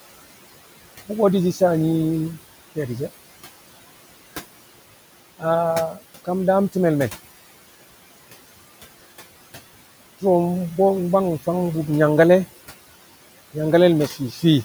wugo diji shaa nyii kedi je kam dam timel me duro bwang fang bub nyangalel me swi- swi